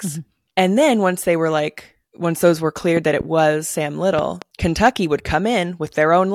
Mm-hmm. And then once they were like, once those were cleared that it was Sam Little, Kentucky would come in with their own